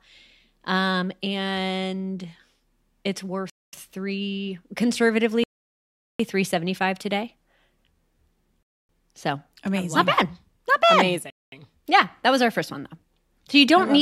um, and it's worth three conservatively 375 today so amazing not bad not bad amazing yeah that was our first one though so you don't need